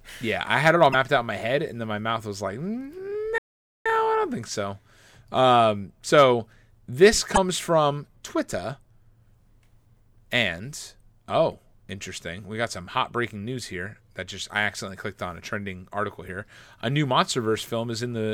yeah, I had it all mapped out in my head, and then my mouth was like, mm, don't think so. Um, so this comes from Twitter. And oh, interesting. We got some hot breaking news here that just I accidentally clicked on a trending article here. A new MonsterVerse film is in the